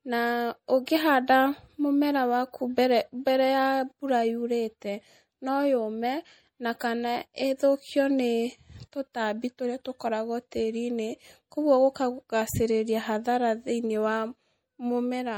Na ũngĩhanda mũmera waku mbere ya mbura yurĩte, no yũme, na kana ĩthũkio nĩ tũtambi tũrĩa tũkoragwo tĩĩri-inĩ, kogwo gũkagacĩrĩria hathara thĩ-inĩ wa mũmera